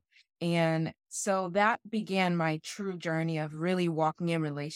And so that began my true journey of really walking in relationship